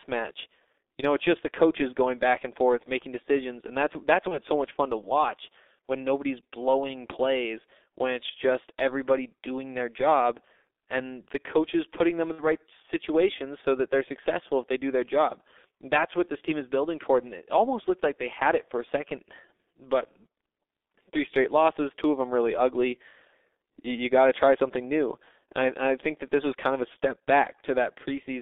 match. You know, it's just the coaches going back and forth making decisions, and that's that's it's so much fun to watch when nobody's blowing plays, when it's just everybody doing their job and the coaches putting them in right situations so that they're successful if they do their job. That's what this team is building toward and it almost looked like they had it for a second, but three straight losses, two of them really ugly. You, you got to try something new. I, I think that this was kind of a step back to that preseason